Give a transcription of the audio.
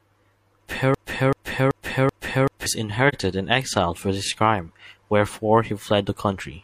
disinherited and exiled for his crime wherefore he fled the country.